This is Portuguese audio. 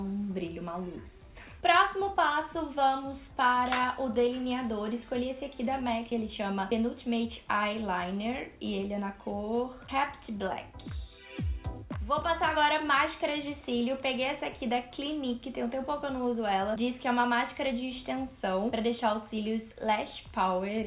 um brilho, uma luz próximo passo, vamos para o delineador. Escolhi esse aqui da MAC, ele chama Penultimate Eyeliner e ele é na cor Rapt Black. Vou passar agora máscaras de cílio. Peguei essa aqui da Clinique, tem um tempo que eu não uso ela. Diz que é uma máscara de extensão pra deixar os cílios lash power,